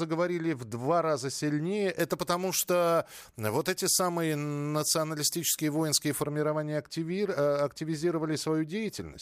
заговорили в два раза сильнее. Это потому, что вот эти самые националистические воинские формирования активир... Э, активизировали свою деятельность